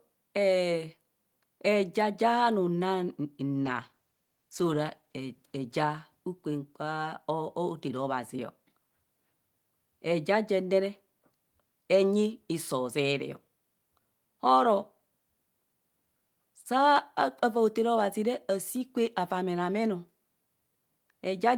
eja anum na naa so ra eja unkp a a aothere obhazi o. eja jen ne re enyi hiso ozeeree o aro avaa athera obhazi re ashi kwe ara amenam o eja